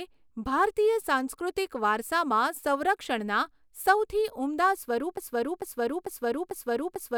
ભારતીય સાંસ્કૃતિક વારસામાં સંરક્ષણના સૌથી ઉમદા સ્વરૂપો